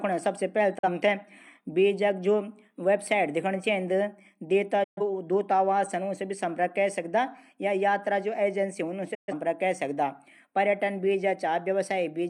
कुने हमथे बिजा वैवसाइट दिखण चैंद। देश दूतावास छन उसे भी संपर्क कै सकदा। यात्रा एजेंसी से भी संपर्क कै सकदा पर्यटन वीजा चा व्यवसायिक बीजा